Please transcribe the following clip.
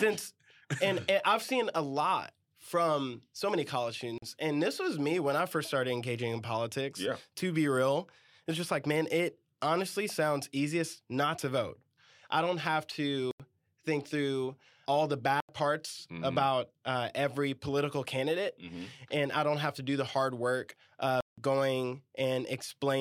since and, and I've seen a lot from so many college students. And this was me when I first started engaging in politics. Yeah. To be real, it's just like, man, it honestly sounds easiest not to vote. I don't have to think through all the bad parts mm-hmm. about uh, every political candidate. Mm-hmm. And I don't have to do the hard work of going and explaining